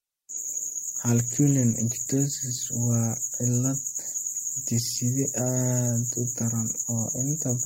Harlequin ichthyosis waa cillad hidde-side aad u daran oo inta